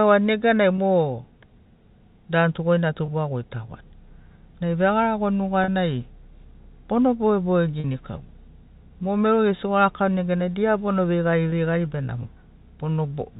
neganai e mo dan tu goina tu baogoitagoani nai vegarago nuganai bono bogeboge ginikau mo mero gesi arakauni neganai dia bono veigari veigari benamo bono bog